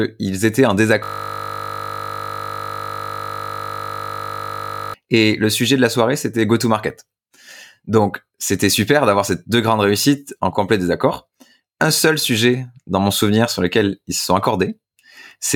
ils étaient en désaccord Et le sujet de la soirée, c'était go to market. Donc c'était super d'avoir ces deux grandes réussites en complet désaccord. Un seul sujet dans mon souvenir sur lequel ils se sont accordés,